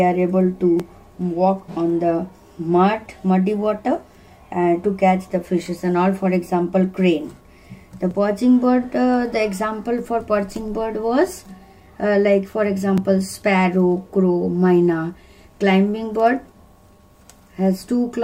are able to walk on the mud muddy water and to catch the fishes and all for example crane the perching bird uh, the example for perching bird was uh, like for example sparrow crow myna climbing bird has two